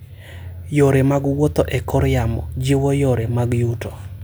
Yore mag wuoth e kor yamo jiwo yore mag yuto.